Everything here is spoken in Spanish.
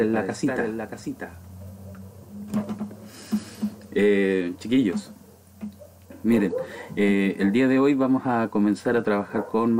para estar en la casita. Eh, chiquillos, miren, eh, el día de hoy vamos a comenzar a trabajar con